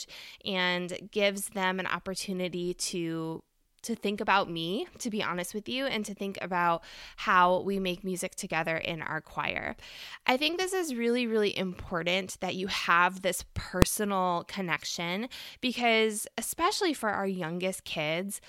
and gives them an opportunity to to think about me, to be honest with you, and to think about how we make music together in our choir. I think this is really, really important that you have this personal connection because, especially for our youngest kids,